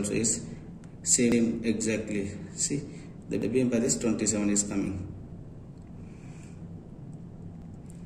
is same exactly see the beam path is 27 is coming